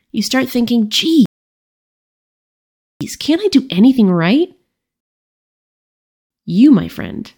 You start thinking, geez, can't I do anything right? You, my friend,